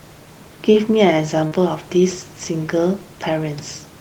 give me an example of this single parents